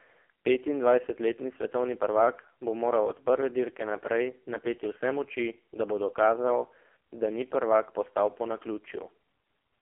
Petindvajsetletni svetovni prvak bo moral od prve dirke naprej napeti vse moči, da bo dokazal, da ni prvak postal po naključju.